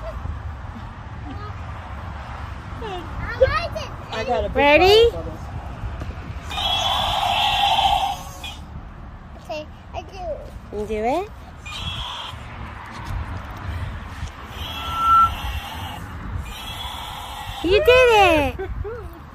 I got it. I got a Ready? You do it. You did it!